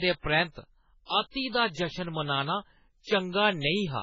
दे परैंत्त अति दा जशन मनाना चंगा नेईं हा।